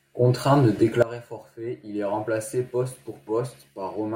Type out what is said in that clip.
Contraint de déclarer forfait, il est remplacé poste pour poste par Romain